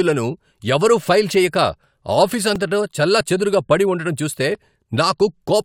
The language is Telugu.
ఎవరూ ఫైల్ చెయ్యక, ఆఫీసు అంతటా చెల్లాచెదురుగా పడి ఉండటం చూస్తే నాకు కోపం